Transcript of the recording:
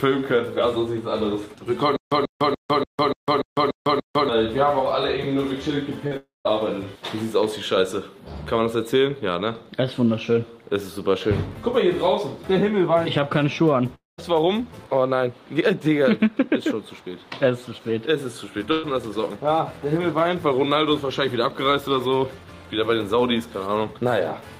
filmen können. Für also nichts anderes. Wir konnten äh, wir haben auch alle eben nur gechillt, gepennt gearbeitet. Wie sieht's aus wie Scheiße? Kann man das erzählen? Ja, ne? Es ist wunderschön. Es ist super schön. Guck mal hier draußen. Der Himmel weint. Ich habe keine Schuhe an. Weißt du warum? Oh nein. Ja, Digga, ist schon zu spät. Es ist zu spät. Es ist zu spät. Du hast nasse Socken. Ja, der Himmel weint, weil Ronaldo ist wahrscheinlich wieder abgereist oder so. Wieder bei den Saudis, keine Ahnung. Naja,